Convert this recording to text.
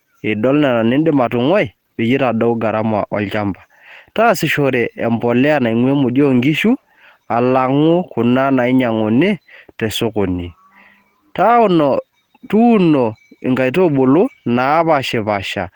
idol nena nidim atung'uai, pitadou gharama olchamba. Taasishore empolea naing'ua emodio onkishu, alang'u kuna nainyang'uni tesokoni. Tuuno inkaitubulu napashipasha